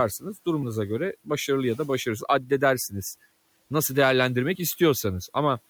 bakarsınız durumunuza göre başarılı ya da başarısız addedersiniz. Nasıl değerlendirmek istiyorsanız ama